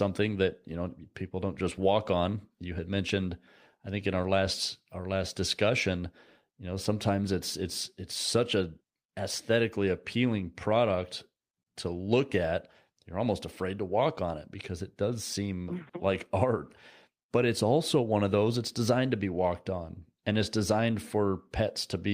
something that you know people don't just walk on. You had mentioned, I think, in our last our last discussion, you know, sometimes it's it's it's such a aesthetically appealing product to look at. You're almost afraid to walk on it because it does seem mm-hmm. like art. But it's also one of those. It's designed to be walked on, and it's designed for pets to